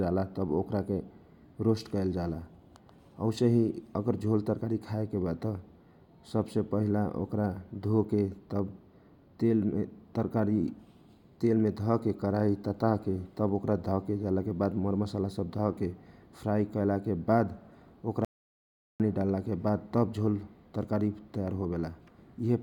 तब रोस्ट कयल जाला अगर औसही झोल तरकारी खाए केवा त ओकरा के तेल मे तारेके परी मरमसला धके तव ओकरा पानी डालके झोल तरकारी बनी यि हे सब